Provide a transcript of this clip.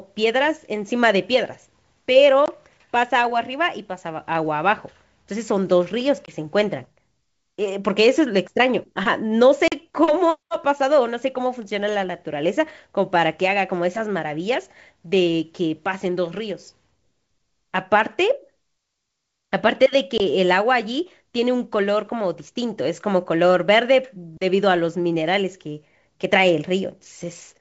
piedras encima de piedras, pero pasa agua arriba y pasa agua abajo. Entonces son dos ríos que se encuentran. Eh, porque eso es lo extraño. Ajá, no sé cómo ha pasado o no sé cómo funciona la naturaleza como para que haga como esas maravillas de que pasen dos ríos. Aparte, Aparte de que el agua allí tiene un color como distinto, es como color verde debido a los minerales que, que trae el río. Entonces es